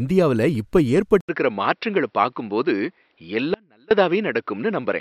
இந்தியாவுல இப்ப ஏற்பட்டிருக்கிற மாற்றங்கள பாக்கும்போது எல்லாம் நல்லதாவே நடக்கும்னு நம்புறேன்.